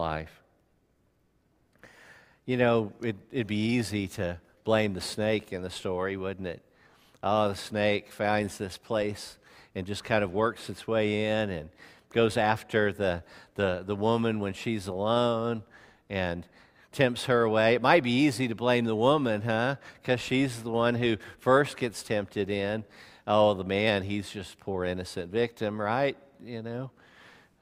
life. You know, it, would be easy to blame the snake in the story, wouldn't it? Oh, the snake finds this place and just kind of works its way in and goes after the, the, the woman when she's alone. And, tempts her away. It might be easy to blame the woman, huh? Because she's the one who first gets tempted in. Oh, the man, he's just poor innocent victim, right? You know?